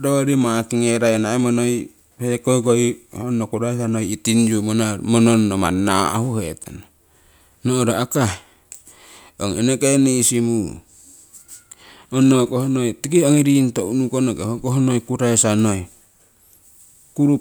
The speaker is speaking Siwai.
royori makingeraina monoiye hekoko honno kuraisa noyinno itingyu mononno manni naahuhetanna nohro akai ong eneke nii simung ongnowokoh noii tiki ringkoto unukonoki ho koh noi kuraisa noii kurupu